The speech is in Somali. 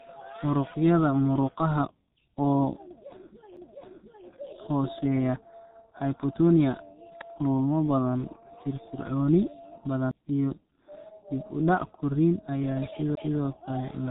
Muruqyada murqaha oo hooseeya (hypotonia), lulmo badan, firfircooni badan, iyo dib u dhac korriin ayaa sidoo kale la